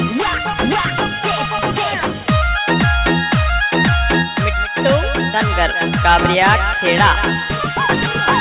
नंदनगर कावरिया खेड़ा